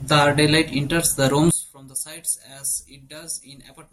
daylight enters the rooms from the sides, as it does in apartments.